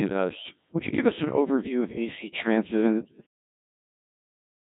us, would you give us an overview of AC Transit and you know things like